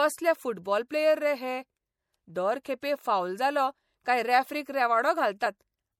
कसले football player रे हे? दर खेपे फावल जालो काय रॅफरीक रेवाडो घालतात